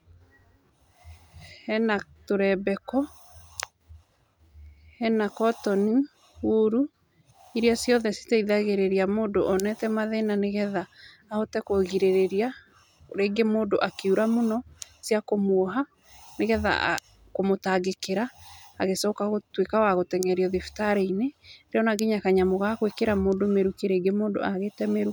hena tũremebeko, hena kotoni wuru, iria ciothe citeithagĩrĩria mũndũ onete mathĩna nĩgetha ahote kũgirĩrĩria, rĩngĩ mũndũ akiura mũno, cia kũmuoha, nĩgetha a kũmũtangĩkĩra, agĩcoka gũtuĩka wa gũtengerio thibitarĩ-inĩ, nĩndĩrona kinya kanyamu ga gwĩkĩra mũndũ mĩrukĩ rĩngĩ mũndũ agĩte